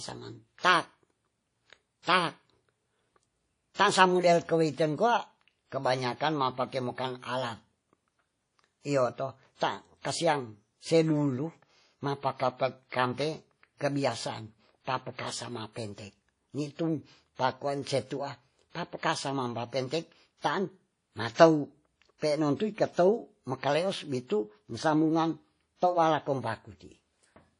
pakasanan tak- tak sanumdeilko'iten ko'a kebanyaken mapake mo'kan alat iyo'to ta' kasiang selulu mapapa kampe kebiasaan papakasa ma'pente' ni' tun pakuan cehtu'a papakasa mambapentek tan matou pe'non tou ikatou makaleos bi'tu musambungang po'wala kombaku'ti'i